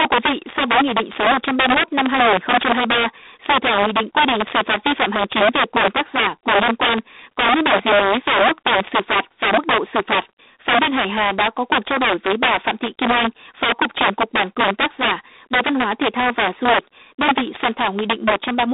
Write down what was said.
Thưa quý vị, so với Nghị định số 131 năm 2023, dự thảo Nghị định quy định xử phạt vi phạm hành chính về quyền tác giả, quyền liên quan, có những điểm gì mới về mức tiền xử phạt và mức độ xử phạt. Phóng viên Hải Hà đã có cuộc trao đổi với bà Phạm Thị Kim Oanh, Phó Cục trưởng Cục Bản quyền tác giả, Bộ Văn hóa Thể thao và Du lịch, đơn vị soạn thảo Nghị định 131